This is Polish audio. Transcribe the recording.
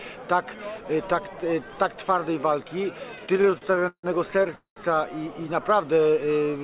Tak, yy, tak, tak twardej walki, tyle zostawionego serca i, i naprawdę